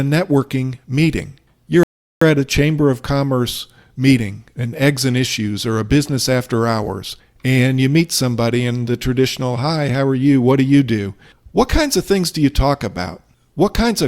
networking meeting. You're at a Chamber of Commerce meeting, and eggs and issues, or a business after hours, and you meet somebody and the traditional, Hi, how are you? What do you do? What kinds of things do you talk about? What kinds